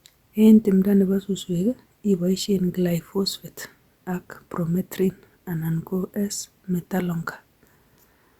Eng timdo nebo suswek iboisie Glyphosphate ak Prometryn anan ko S-metolachlor